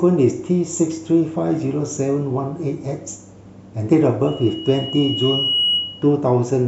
sequence is T six three five zero seven one eight X and date of birth is twenty June two thousand